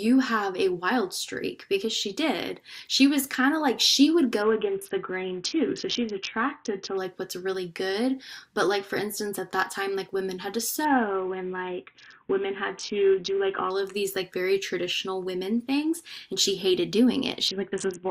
have a wild streak because she did she was kind of like she would go against the grain too so she's attracted to like what's really good but like for instance at that time like women had to sew and like women had to do like all of these like very traditional women things and she hated doing it she's like this is